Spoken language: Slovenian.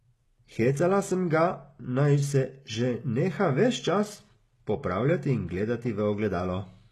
Hecala sem ga, naj se že neha ves čas popravljati in gledati v ogledalo.